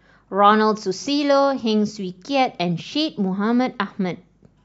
Ronald Susilo Heng Swee Keat and Syed Mohamed Ahmed